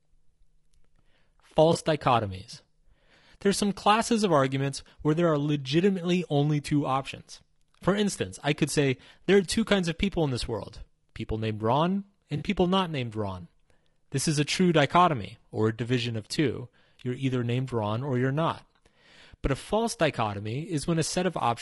False dichotomies. There are some classes of arguments where there are legitimately only two options. For instance, I could say there are two kinds of people in this world people named Ron and people not named Ron. This is a true dichotomy, or a division of two. You're either named Ron or you're not. But a false dichotomy is when a set of options